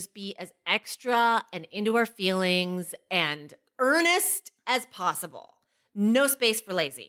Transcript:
just be as extra and into our feelings and earnest as possible. No space for lazy.